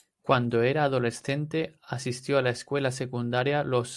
Cuando era adolescente asistió a la Escuela Secundaria Los